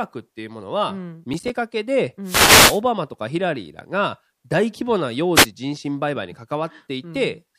惑っていうものは見せかけで、うん、実はオバマとかヒラリーらが大規模な幼児人身売買に関わっていて、うん、